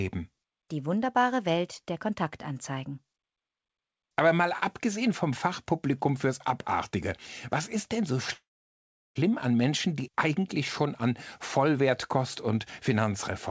leben. Die wunderbare Welt der Kontaktanzeigen. Aber mal abgesehen vom Fachpublikum fürs Abartige, was ist denn so schlimm an Menschen, die eigentlich schon an Vollwertkost und Finanzreform